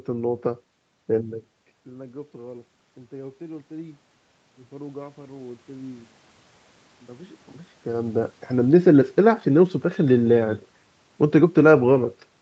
النقطة لانك لانك جاوبت غلط انت جاوبت لي قلت لي زفار وجعفر وقلت لي مفيش مفيش الكلام ده احنا بنسال الاسئله عشان نوصل في الاخر للاعب وانت جبت لاعب غلط